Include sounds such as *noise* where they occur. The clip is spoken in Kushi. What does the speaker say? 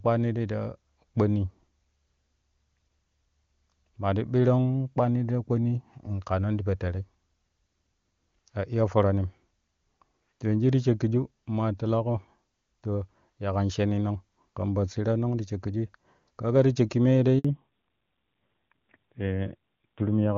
kpaani ti ta kpannii, ma ti ɓiiron kpaani ti ta kpanni in kaanin ti po terei a iya foranim to yanju to shaƙƙiju ma telaaƙo ya kan shenii nong kan basirai nong ti shakkijui? Ka ga ti shakki mei dai *hesitation* shurmi yeƙa